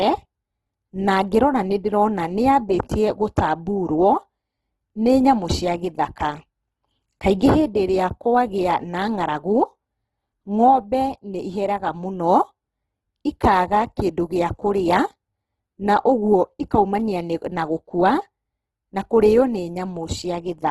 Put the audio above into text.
na ngĩrora nĩ ndĩrona nĩ yambĩtie gũtamburwo nĩ nyamũ cia gĩthaka. Kaingĩ hĩndĩ ĩrĩa kwagĩa na nga'ragu, ng'ombe nĩ iheraga mũno, ikaga kĩndũ gĩa kũrĩa na ũguo ikaumania na gũkua na kũrĩo nĩ nyamũ cia